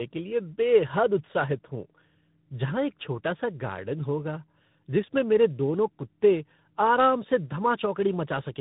के लिए बेहद उत्साहित हूँ, जहां एक छोटा सा गार्डन होगा जिसमें मेरे दोनों कुत्ते आराम से धमाचौकड़ी मचा